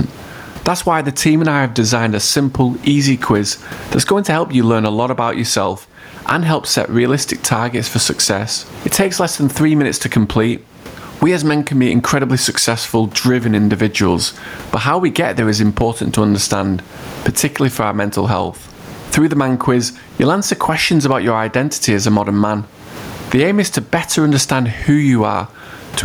That's why the team and I have designed a simple, easy quiz that's going to help you learn a lot about yourself and help set realistic targets for success. It takes less than three minutes to complete. We as men can be incredibly successful, driven individuals, but how we get there is important to understand, particularly for our mental health. Through the Man Quiz, you'll answer questions about your identity as a modern man. The aim is to better understand who you are to